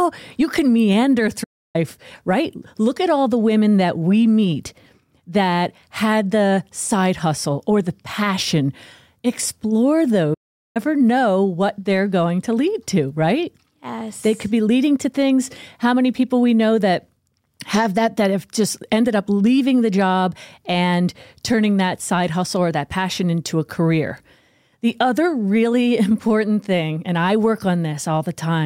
you can meander through life, right? Look at all the women that we meet that had the side hustle or the passion. Explore those. never know what they're going to lead to, right? Yes. They could be leading to things. How many people we know that have that that have just ended up leaving the job and turning that side hustle or that passion into a career. The other really important thing, and I work on this all the time,